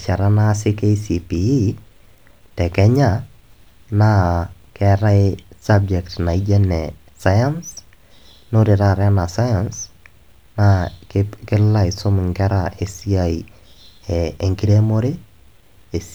terishata naasi kcpe te kenya naa keetae subject naijo enescience naa ore taata ena science naa kelo aisum inkera esiai enkiremore,